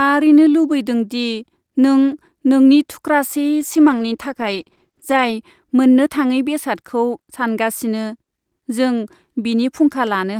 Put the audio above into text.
थारैनो लुबैदों दि नों नोंनि थुख्रासे सिमांनि थाखाय जाय मोननो थाङै बेसादखौ सानगासिनो, जों बेनि फुंखा लानो